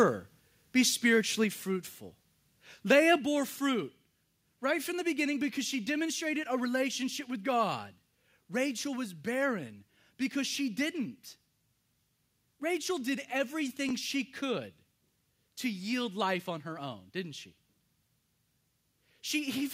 be spiritually fruitful. Leah bore fruit right from the beginning because she demonstrated a relationship with God. Rachel was barren because she didn't. Rachel did everything she could to yield life on her own, didn't she? She even